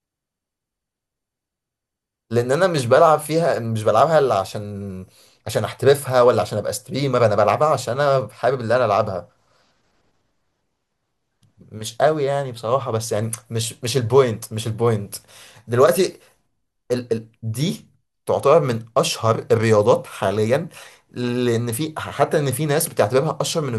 لان انا مش بلعب فيها مش بلعبها الا عشان عشان احترفها ولا عشان ابقى ستريمر انا بلعبها عشان انا حابب اللي انا العبها مش قوي يعني بصراحه بس يعني مش مش البوينت مش البوينت دلوقتي ال ال دي تعتبر من اشهر الرياضات حاليا لان في حتى ان في ناس بتعتبرها اشهر من